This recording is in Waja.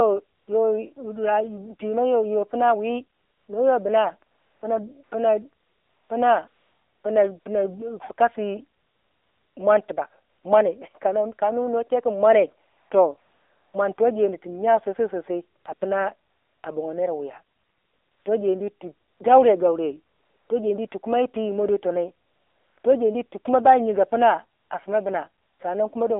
yo yo yi dura pima yiro pina wii noyuwa bina pina pina kasi mwan tibak ka nu no ce kin mwane toh tojenitu jyai sosai sosai a pina bogo ner wiya to jeniyir tu gauriyo gauriyai toh jeni yir tu kuyi ti yi mon yi tonai toh jeni yir tukuma bai jyiga pina a sima bina sanan kuma don